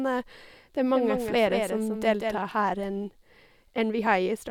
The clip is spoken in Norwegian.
det er mange flere som deltar her enn enn vi har i